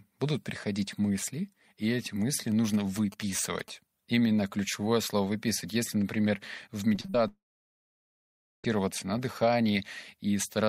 будут приходить мысли, и эти мысли нужно выписывать именно ключевое слово выписывать. Если, например, в медитации фокусироваться на дыхании и стараться